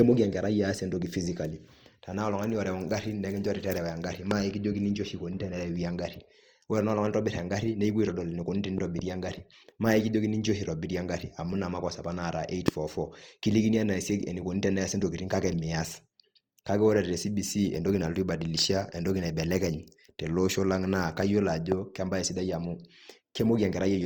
Kemoku enkerai aas entoki physically. Ore naaji oltung'ani oreu ingarrin nekinchori terewa engarri mai kijokini nji oshi ikuni tenerewi engarri. Ore enaa oltung'ani oitobirr engarri nekinchori piintobiri engarri maikijokini inji oshi itobiri engarri amu ina makosa opa naata 8-4-4, kilikini enikuni eneesi ntokiting kake mias. Ore te CBC entoki nalotu aibadilisha ashu naibelekeny tele osho lang naa kayiolo ajo kembae sidai amu kemoku ayiolou